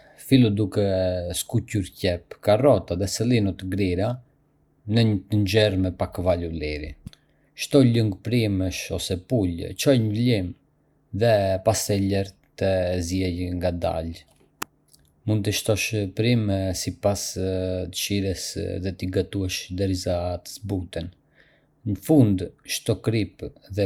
fillo duke skuqur qepë, karrota dhe selino të grira në një tenxhere me pak vaj ulliri. Shto lëng perimesh ose pule, çoje në vlim dhe pastaj lëre të ziejë ngadalë. Mund të shtosh perime sipas dëshirës dhe t’i gatuash derisa të zbuten. Në fund, shto kripë dhe